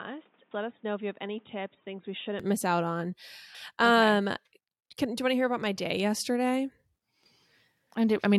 us. Let us know if you have any tips, things we shouldn't miss out on. Okay. Um, can, do you want to hear about my day yesterday? I, do, I mean,